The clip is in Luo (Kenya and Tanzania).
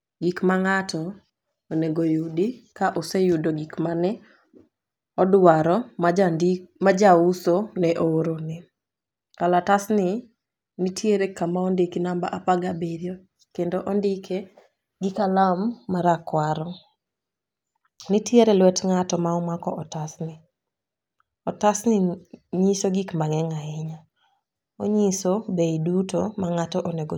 gik ma ng'ato onego yudi ka oseyudo gik mane odwaro ma jandi majauso ne ooro ne . Kalatas ni nitiere kama ondik namba apar gabiriyo kendo ondike gi kalam marakwaro. Nitiere lwet ng'ato ma omako otasni. Otasni nyiso gik mang'eny ahinya onyiso bei duto ma ng'ato onego